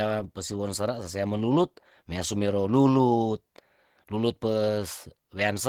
pasuwon sara sasea mululut mea sumero lulut, lulut pes wean